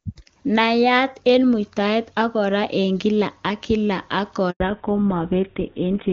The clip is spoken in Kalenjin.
Nayat en mutayet ak kora en kila ak kila ak kora komapetate ak